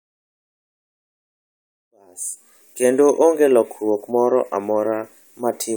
ok nyal ng'eyo nengo mar bas, kendo onge lokruok moro amora